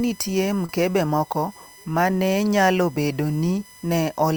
nitie mkebe moko ma ne nyalo bedo ni ne